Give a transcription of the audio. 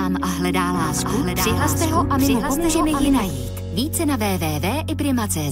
sám a hledá lásku? Přihlaste ho a my mu pomůžeme ji najít. Více na www.iprima.cz